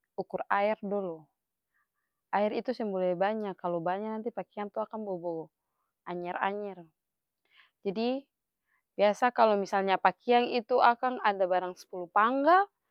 ukur aer dolo, aer itu seng bole banya kalu banya nanti pakeang akang bobo anyer-anyer. Jadi biasa kalu pakiang itu ada barang sapulu panggal,